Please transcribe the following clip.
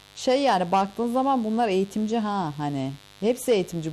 şey yani baktığın zaman bunlar eğitimci ha hani. Hepsi eğitimci